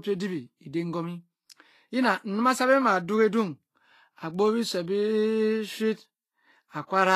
say ediwi nde gomi yina uma sa beh ma duadon agbowi seh bi shi akwa